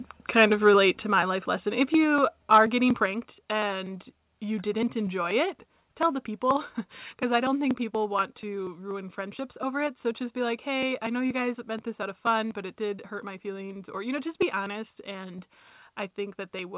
kind of relate to my life lesson. If you are getting pranked and you didn't enjoy it, tell the people because I don't think people want to ruin friendships over it. So just be like, hey, I know you guys meant this out of fun, but it did hurt my feelings. Or, you know, just be honest. And I think that they